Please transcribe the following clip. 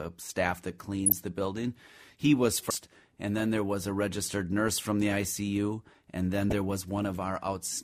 the staff that cleans the building. He was first, and then there was a registered nurse from the ICU, and then there was one of our